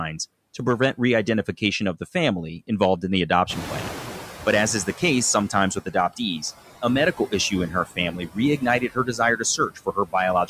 lines to prevent re identification of the family involved in the adoption plan. But as is the case sometimes with adoptees, a medical issue in her family reignited her desire to search for her biological